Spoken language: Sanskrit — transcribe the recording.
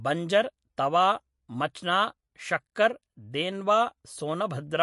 बञ्जर, तवा, मच्ना, शक्कर्, देन्वा, सोनभद्रा